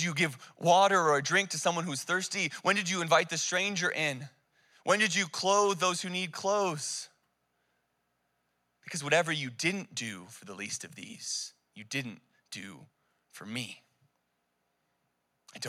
you give water or a drink to someone who's thirsty? When did you invite the stranger in? When did you clothe those who need clothes? Because whatever you didn't do for the least of these, you didn't do for me. I